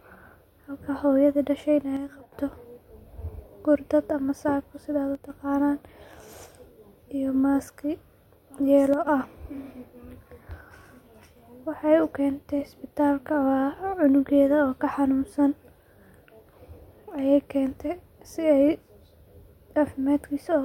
halka hooyadha dashayna ee qabto gurdaad ama sako sitha u taqanan iyo maski yellow ah, wexee u kente isbitalka waa cunugedha oo ka xanunsan ayey kente si ee cafimaadkisa